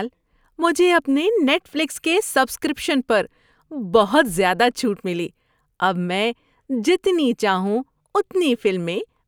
مجھے اپنے Netflix کے سبسکرپشن پر بہت زیادہ چھوٹ ملی۔ اب میں جتنی چاہوں اتنی فلمیں